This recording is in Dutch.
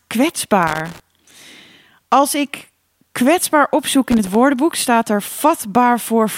kwetsbaar. Als ik kwetsbaar opzoek in het woordenboek, staat er vatbaar voor